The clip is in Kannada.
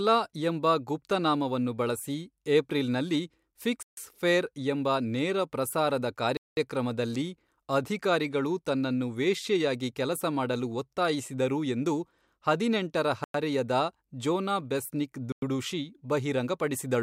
ಎಂಬ ಗುಪ್ತನಾಮವನ್ನು ಬಳಸಿ, ಏಪ್ರಿಲ್ನಲ್ಲಿ 'ಫಿಕ್ಸ್ ಫೇರ್' ಎಂಬ ನೇರಪ್ರಸಾರದ ಕಾರ್ಯಕ್ರಮದಲ್ಲಿ, ಅಧಿಕಾರಿಗಳು ತನ್ನನ್ನು ವೇಶ್ಯೆಯಾಗಿ ಕೆಲಸ ಮಾಡಲು ಒತ್ತಾಯಿಸಿದರು ಎಂದು ಹದಿನೆಂಟರ ಹರೆಯದ ಜೋನಾ ಬೆಸ್ನಿಕ್ ದುಡುಶಿ, ಬಹಿರಂಗಪಡಿಸಿದಳು.